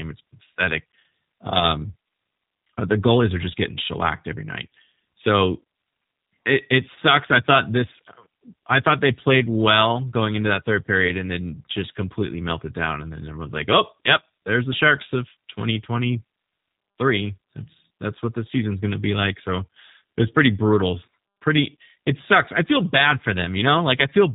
it's pathetic. Um, uh, the goalies are just getting shellacked every night. So it, it sucks. I thought this I thought they played well going into that third period and then just completely melted down. And then everyone's like, oh, yep, there's the Sharks of 2023. That's that's what the season's gonna be like. So it was pretty brutal. Pretty it sucks. I feel bad for them, you know? Like I feel